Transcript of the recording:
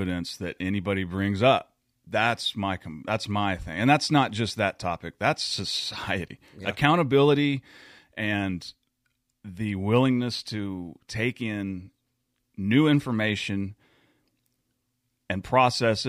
evidence that anybody brings up. That's my com- that's my thing, and that's not just that topic. That's society yeah. accountability and the willingness to take in new information and process